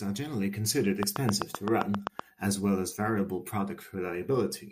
are generally considered expensive to run, as well as variable product reliability.